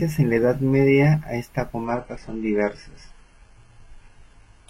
en la Edad Media a esta comarca son diversas.